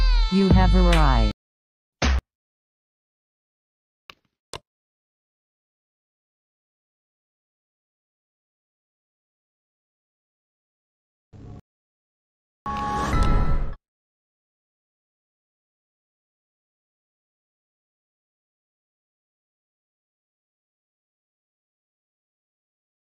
You have arrived.